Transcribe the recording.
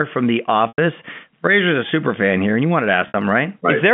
from The Office. Fraser's a super fan here, and you wanted to ask something, right? right? Is there